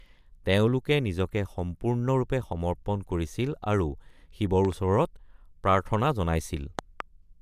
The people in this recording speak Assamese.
তেওঁলোকে নিজকে সম্পূৰ্ণৰূপে সমৰ্পণ কৰিছিল আৰু শিৱৰ ওচৰত প্ৰাৰ্থনা জনাইছিল।